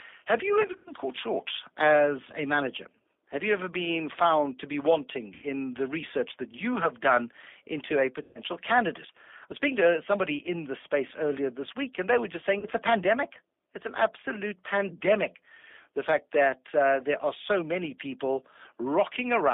Have you ever been caught short as a manager? Have you ever been found to be wanting in the research that you have done into a potential candidate? I was speaking to uh, somebody in the space earlier this week, and they were just saying it's a pandemic. It's an absolute pandemic. The fact that uh, there are so many people rocking